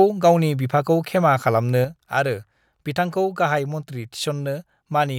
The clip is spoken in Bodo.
गावनि बिफाखौ खेमा खालामनो आरो बिथांखौ गाहाय मन्त्री थिसन्नो मानि